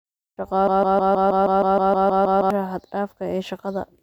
Shaqaaluhu maqnaanshaha xad dhaafka ah ee shaqada.